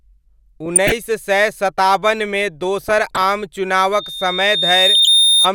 उन्नैस सय सताबनमे दोसर आम चुनावक समय धरि